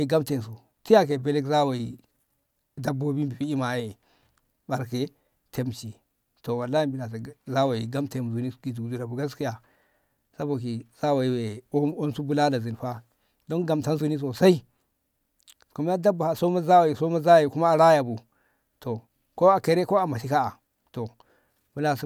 gamtensu ti a ke bale zawayi dabbobi bi'i ma'e ɓarke temshi to wallayi milase zawayi gamten su nzuni ki zuriyan bu gaskiya saboki zawayi wi ko kuma unsu bulala zoibu fa dan gamten su nzuni sosai kuma dabba a soma zawayi a soma zawayi kuma a rayabu to ko a kere ko a mote ka'a to milase